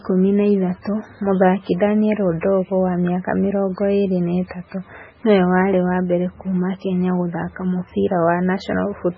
ĩkũmi na ithatũ, mũthaaki Daniel Adongo wa mĩaka mĩrongo ĩrĩ na ithatũ, nĩ we warĩ wa mbere kuuma Kenya gũthaaka mũbira wa national